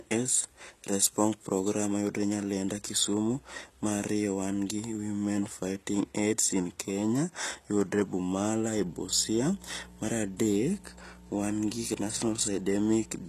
Aids Responce program mayudore nyalenda Kisumu, mar ariyo wan gi Women fighting Aids in Kenya yudore Bumala e Busia. Mar adek wan gi National Syndemic